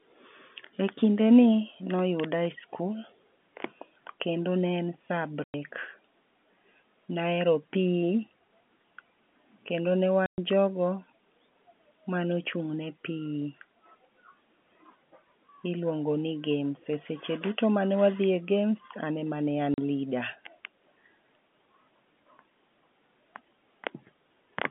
E kinde ni noyuda e skul, kendo ne en sa brek. Naero PE, kendo newan jogo manuchung' ne PE miluongo ni games. E seche duto mane wadhi e games ane mane an leader.